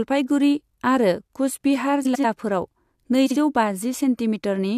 जलपाइगुड़ी आरो कुचबिहार जिल्लाफोराव नैजौ बाजि सेन्टिमिटरनि